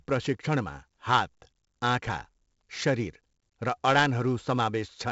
प्रशिक्षणमा हात, आँखा, शरीर र अडानहरू समावेश छन्।